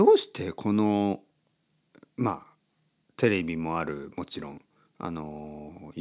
うしてこのまあテレビもあるもちろんあの